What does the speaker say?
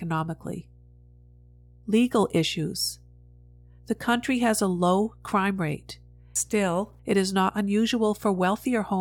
economically. Legal issues. The country has a low crime rate. Still, it is not unusual for wealthier